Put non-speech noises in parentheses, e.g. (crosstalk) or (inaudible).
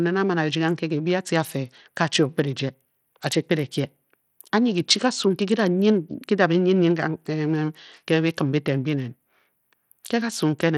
a-man a-rdi kanke, ke-e byi atci a-fe, kachi okped o eyie a-chi kped e-kie. Anyi ki chi kasu nki ki da nyin, ki da-be nyin (unintelligible) ke bikim mbi ten mbinen, ke kasu nke